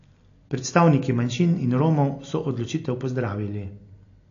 Predstavniki manjšin in Romov so odločitev pozdravili.